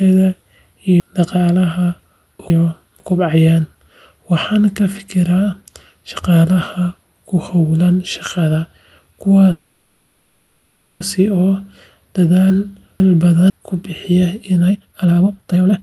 iyo dhaqaalaha u kobcayaan. Waxaan ka fikiraa shaqaalaha ku howlan shaqada, kuwaas oo dadaal badan ku bixiya inay alaab tayo leh